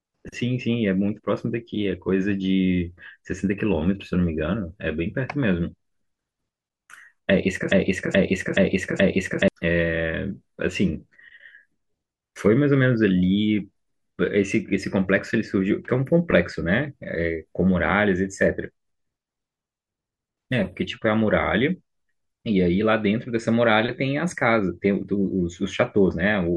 Sim, sim, é muito próximo daqui, é coisa de 60 quilômetros, se eu não me engano, é bem perto mesmo. É, esse Castelo é, assim, foi mais ou menos ali, esse, esse complexo ele surgiu, que é um complexo, né, é, com muralhas, etc. É, porque tipo é a muralha, e aí lá dentro dessa muralha tem as casas, tem o- o- os, os chateaus, né, o,